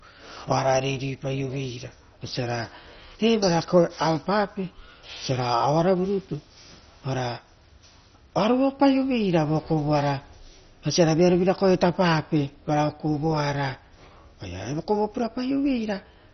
oara vatatopo paiovera oisiora evara auepape oisira uaravu rutu auepoiovera vo kovoara oisira vearo vira koetapape varao kovoara,